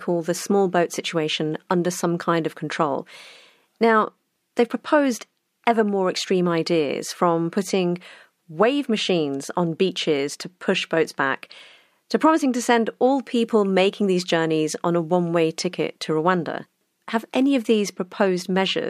call the small boat situation under some kind of control. Now, they've proposed ever more extreme ideas from putting wave machines on beaches to push boats back to promising to send all people making these journeys on a one way ticket to Rwanda. Have any of these proposed measures